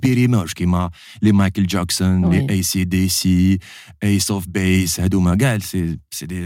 images, comme Michael Jackson, les ACDC, Ace of Base. c'est